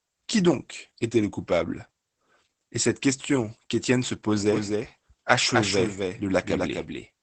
Qui donc était le coupable ? et cette question qu'Étienne se posait, achevait de l'accabler.